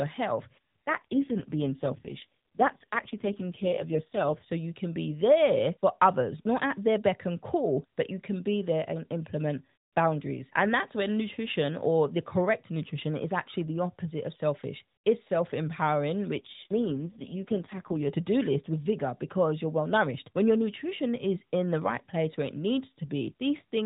health. That isn't being selfish. That's actually taking care of yourself so you can be there for others, not at their beck and call, but you can be there and implement boundaries. And that's when nutrition or the correct nutrition is actually the opposite of selfish. It's self empowering, which means that you can tackle your to do list with vigor because you're well nourished. When your nutrition is in the right place where it needs to be, these things